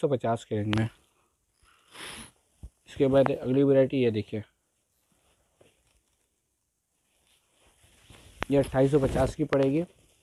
सौ पचास के रेंज में इसके बाद अगली वैरायटी ये देखिए ये अट्ठाईस सौ पचास की पड़ेगी